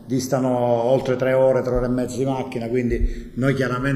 distano oltre tre ore, tre ore e mezza di macchina, quindi noi chiaramente